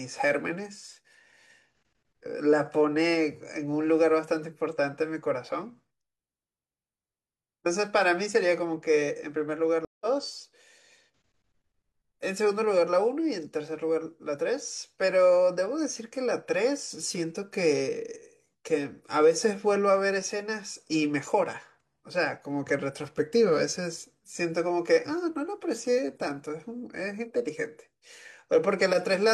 mis gérmenes eh, la pone en un lugar bastante importante en mi corazón. Entonces para mí sería como que en primer lugar dos En segundo lugar la uno y en tercer lugar la 3, pero debo decir que la 3 siento que, que a veces vuelvo a ver escenas y mejora. O sea, como que en retrospectiva, a veces siento como que, ah, no lo aprecié tanto, es, un- es inteligente. O Porque la tres la